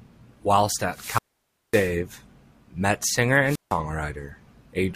Whilst at Dave, met singer songwriter